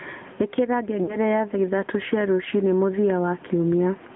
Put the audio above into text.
ikira ngengere ya thaa ithatu cia ruciini mũthia wa kiumia